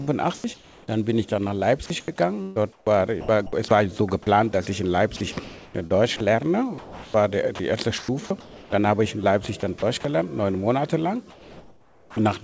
85. Dann bin ich dann nach Leipzig gegangen. Dort war, war es war so geplant, dass ich in Leipzig äh, Deutsch lerne. Das war der, die erste Stufe. Dann habe ich in Leipzig dann Deutsch gelernt, neun Monate lang nach